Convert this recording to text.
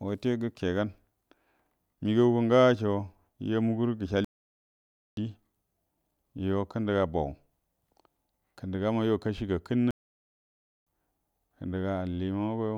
wate gəkegəan məgəaw go ngalo gəcəal die yuo kəndaga buo, kəndagama yuo kashi gəakənnə kəndəga allimaga